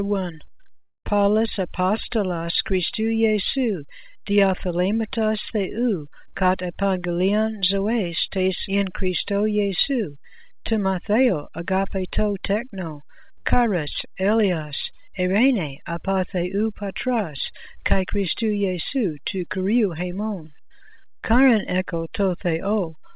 1 Paulus apostolos Christou Jesu, diathelematas theou, kat epangelion zoes tes in Christo Jesu, Timotheo to techno, charis elias, erene apatheu patras, kai Christou Jesu tu kuriu hemon. Karen echo to theo,